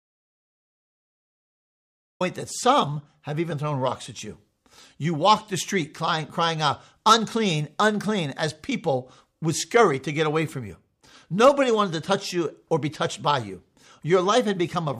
point that some have even thrown rocks at you. You walk the street crying, crying out, unclean, unclean, as people would scurry to get away from you. Nobody wanted to touch you or be touched by you. Your life had become a,